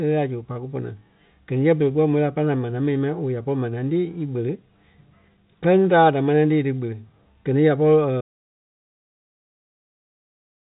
e lɛ́ɛ la zu kwa ku pɔ́ naa. Gɛ ni yɛ berei kukɛ mó lai e pîlaŋ la manaa mɛni ma owei ya pɔri manaa tee íkpele. Kɛ́lɛ núu da ŋai manaa tee díkpele. Gɛ ni ya pɔri